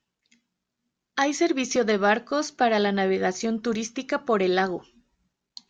Hay servicio de barcos para la navegación turística por el lago.